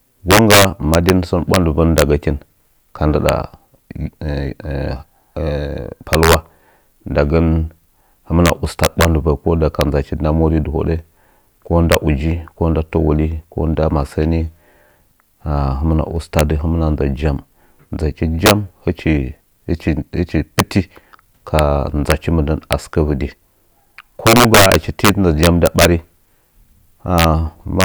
To gefə madin tsu, madin sən bwandɨvən nda gəkin ka ndɨɗa palwa. Ndagən hɨmɨna ustadɨ ɓwandɨvən ka ndɨɗa palwa dɨwoɗa ko nda uji, ko nda təwohi, ko nda masəni, hɨmmɨna ustadɨ hɨmɨna nza jam. Nzachi jam hɨchi pɨti ka nzachi mindən a sɨkə. Ko mu gaa achi tii nza jam nda ɓari ma